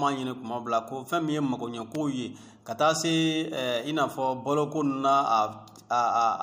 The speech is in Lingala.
b'a ɲini kuma bila ko fɛn min ye magoɲɛkow ye ka taa se i n'a fɔ baloko ninnu na a a